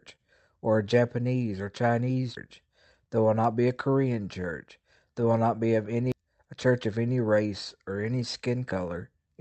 or a Japanese or Chinese church. There will not be a Korean church. There will not be of any a church of any race or any skin color